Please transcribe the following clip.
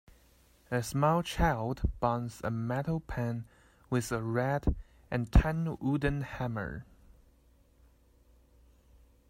A small child bangs a metal pan with a red and tan wooden hammer.